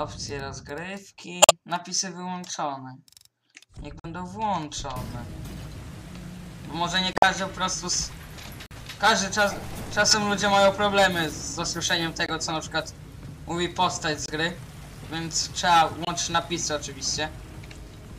Opcje rozgrywki. Napisy wyłączone. Niech będą włączone. Bo może nie każdy po prostu... Każdy czas... Czasem ludzie mają problemy z zasłyszeniem tego, co na przykład mówi postać z gry, więc trzeba łączyć napisy oczywiście.